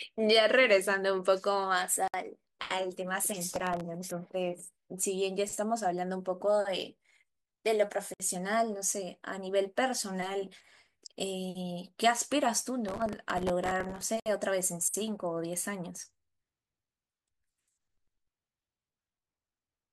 ya regresando un poco más al, al tema central, ¿no? Entonces, si bien ya estamos hablando un poco de, de lo profesional, no sé, a nivel personal, eh, ¿qué aspiras tú, ¿no? A, a lograr, no sé, otra vez en cinco o diez años?